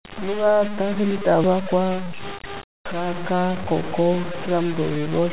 Lugha ta athili ta vakwa, kaka, koko, kila mru voshe